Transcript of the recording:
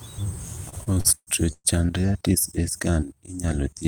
Osteochondritis dissecans inyalo